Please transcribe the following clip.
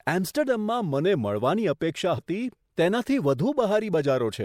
એમ્સ્ટર્ડમમાં મને મળવાની અપેક્ષા હતી, તેનાથી વધુ બહારી બજારો છે.